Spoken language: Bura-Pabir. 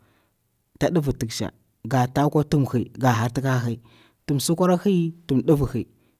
ta ɗivir tiksha ka tari akwa thumir hi, turn sukwar hi turn ɗivir hi